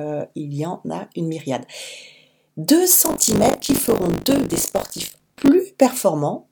euh, il y en a une myriade. 2 cm qui feront d'eux des sportifs plus performants,